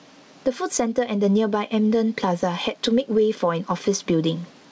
the food centre and the nearby Eminent Plaza had to make way for an office building